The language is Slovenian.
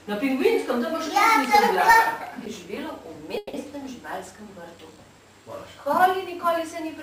Na pingvinskem, da boš kaj nisem bila. Je živelo v mestnem živalskem vrtu. Koli nikoli se ni